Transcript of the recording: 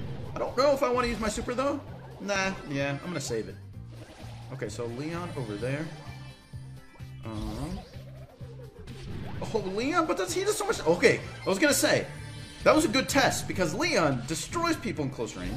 I don't know if I want to use my super, though. Nah, yeah, I'm going to save it. Okay, so Leon over there. Um. Oh, Leon, but does he does so much... Okay, I was going to say, that was a good test because Leon destroys people in close range.